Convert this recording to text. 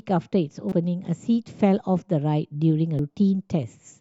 after its opening a seat fell off the ride during a routine tests